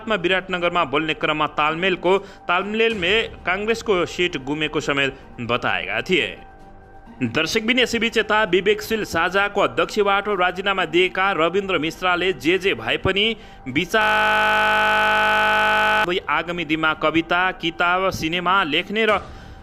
सातमा विराटनगरमा बोल्ने क्रममा तालमेलको तालमेलमे काङ्ग्रेसको सिट गुमेको समेत बताएका थिए दर्शकबिन यसैबीच यता विवेकशील साझाको अध्यक्षबाट राजीनामा दिएका रविन्द्र मिश्राले जे जे भए पनि विचारभन्दा आगामी दिनमा कविता किताब सिनेमा लेख्ने र